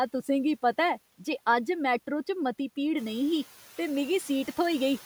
तुसें गी पता ऐ जे अज्ज मैट्रो च मती भीड़ नेईं ही ते मिगी सीट थ्होई गेई?